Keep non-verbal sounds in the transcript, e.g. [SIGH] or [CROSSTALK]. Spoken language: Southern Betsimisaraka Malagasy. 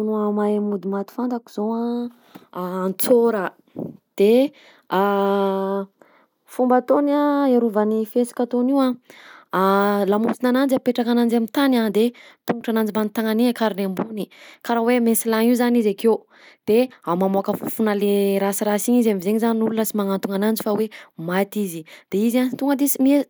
mahay mody maty fantako zao a: a- antsôra, de [HESITATION] fomba ataony a iarovan'ny fihesika ataony io a: [HESITATION] lamosina ananjy apetraka ananjy amy tany a de tongotra ananjy mban'ny tagnany i akariny ambony karaha hoe misilany io zany izy akeo de a- mamoaka fofona le rasirasy igny izy am'zaigny zany n'olona sy magnantona ananjy fa hoe maty izy, de izy a tonga dia sy mie-